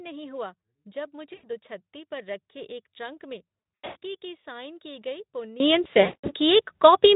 नहीं हुआ जब मुझे दुछत्ती पर रखे एक ट्रंक में कल्कि की साइन की गई पोन्नियिन सेल्वन की एक कॉपी